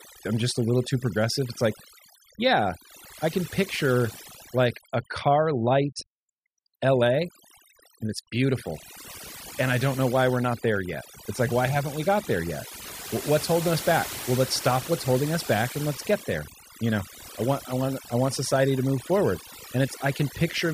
I'm just a little too progressive. It's like, yeah, I can picture like a car light LA and it's beautiful. And I don't know why we're not there yet. It's like, why haven't we got there yet? What's holding us back? Well, let's stop what's holding us back and let's get there, you know? I want I want I want society to move forward. And it's I can picture